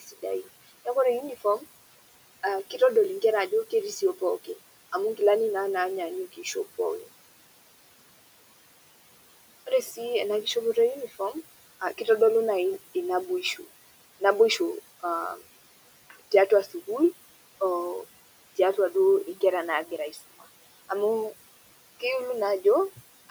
sidain. Naaku Ore unifom keitodol inkera ajo kerisio pookin, amu inkilani naa naanyanyuk eishop pookin. Ore sii ena nkishopoto e unifom keitodolu nai enaboisho, naboisho tiatua sukuul, o tiatua duo inkera naagira aisuma amu keitodolu naa ajo